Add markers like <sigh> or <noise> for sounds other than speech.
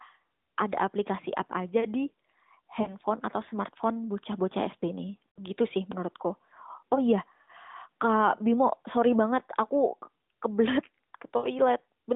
ada aplikasi apa aja di handphone atau smartphone bocah-bocah SD nih. Begitu sih menurutku. Oh iya, Kak Bimo, sorry banget, aku ke- kebelet <laughs> ke toilet.